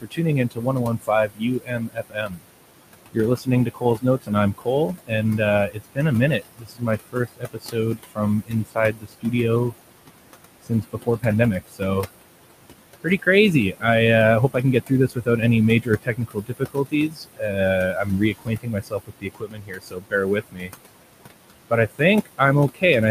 for tuning in to 1015 UMFM. You're listening to Cole's Notes, and I'm Cole, and uh, it's been a minute. This is my first episode from inside the studio since before pandemic, so pretty crazy. I uh, hope I can get through this without any major technical difficulties. Uh, I'm reacquainting myself with the equipment here, so bear with me. But I think I'm okay, and I think